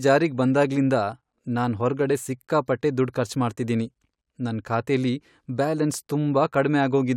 ಜಾರಿಗ್ ಬಂದಾಗ್ಲಿಂದ ನಾನ್ ಹೊರ್ಗಡೆ ಸಿಕ್ಕಾಪಟ್ಟೆ ದುಡ್ಡ್ ಖರ್ಚ್ ಮಾಡ್ತಿದೀನಿ.. ನನ್ ಖಾತೆಲಿ ಬ್ಯಾಲೆನ್ಸ್ ತುಂಬಾ ಕಡ್ಮೆ ಆಗೋಗಿದೆ.